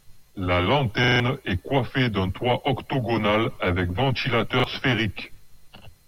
La lanterne est coiffée d'un toit octogonal avec ventilateur sphérique.